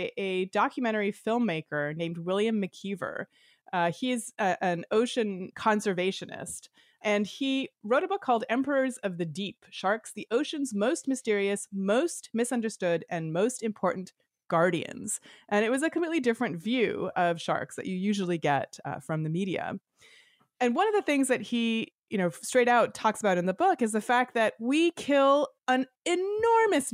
a documentary filmmaker named William McKeever. Uh, he's a- an ocean conservationist. And he wrote a book called Emperors of the Deep Sharks, the Ocean's Most Mysterious, Most Misunderstood, and Most Important guardians. And it was a completely different view of sharks that you usually get uh, from the media. And one of the things that he, you know, straight out talks about in the book is the fact that we kill an enormous